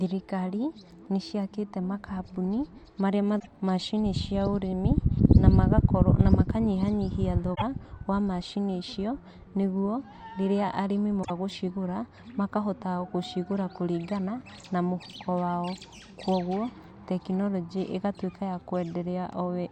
Thirikari nĩciakĩte makambuni marĩa macini cia ũrĩmi, na makanyihanyihia thogora wa macini icio, nĩguo rĩrĩa arĩmi moka gũcigũra makahota gũcigũra kũringana na mũhuko wao. Koguo tekinoronjĩ ĩgatuĩka ya kũenderea o